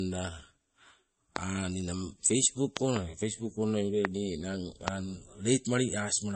ninang feisbuk go meai, feisbuk go onoi ule ninang aang leit mali asimalako,